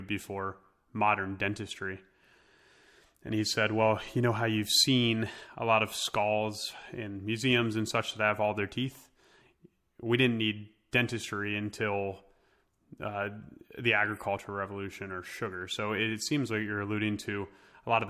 before modern dentistry? And he said, Well, you know how you've seen a lot of skulls in museums and such that have all their teeth? We didn't need dentistry until uh, the agricultural revolution or sugar. So it, it seems like you're alluding to a lot of the